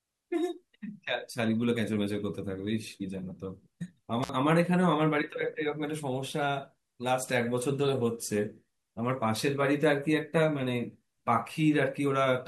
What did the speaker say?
শাড়িগুলো ক্যাঁচড় ম্যাচড় করতে থাকবে ইস, কি জানো তো আমার আমার এখানেও আমার বাড়িতে একটা এরকম একটা সমস্যা লাস্ট এক বছর ধরে হচ্ছে আমার পাশের বাড়িতে আর কি একটা মানে পাখির আর কি ওরা একটা